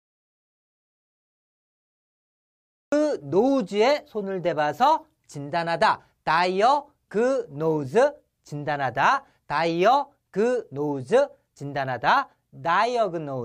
그 노즈에 손을 대봐서 진단하다 다이어 그 노즈 진단하다 다이어 그 노즈 진단하다 다이어그노즈